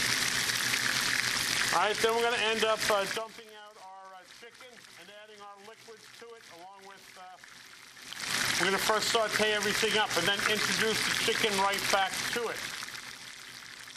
All right, then we're going to end up uh, dumping out our uh, chicken and adding our liquids to it along with, uh, we're going to first saute everything up and then introduce the chicken right back to it.